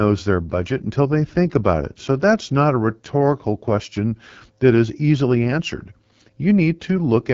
knows their budget until they think about it. So that's not a rhetorical question that is easily answered. You need to look